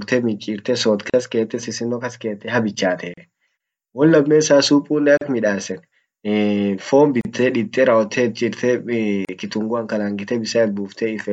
gurte michirte sod kas kette sisinno kas kette habichatee. won lamesa supunen ak midasan fon bitte diite rawotte it chirte kitunguan kalangite bisan it bufte